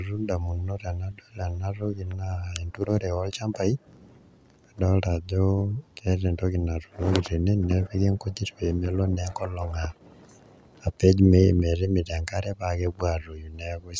indamunot tenadol ena toki naa enturore olchambai adolta ajo keeta entoki natuunoki tene nepiki naa nkujit pee melo enkolong' apej metimita enkare paa kepuo aatoyu neeku